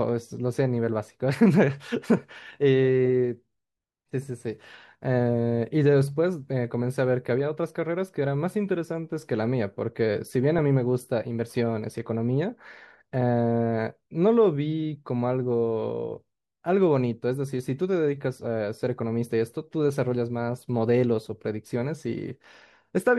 lo sé a nivel básico. Eh, Sí, sí, sí. Eh, y después eh, comencé a ver que había otras carreras que eran más interesantes que la mía, porque si bien a mí me gusta inversiones y economía, eh, no lo vi como algo, algo bonito. Es decir, si tú te dedicas eh, a ser economista y esto, tú desarrollas más modelos o predicciones y está